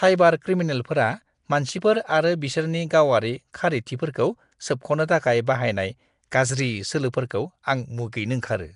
Cyber क्रिमिनेलफोरा मानसिफोर आरो बिसोरनि गावारि खारिथिफोरखौ सोबख'नो थाखाय बाहायनाय गाज्रि सोलोफोरखौ आं मुगैनो ओंगारो!